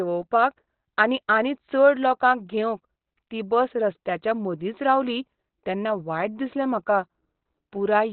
देंवोवपाक आनी आनी चड लोकांक घेवंक ती बस रस्त्याच्या मदींच रावली तेन्ना वायट दिसलें म्हाका. पुराय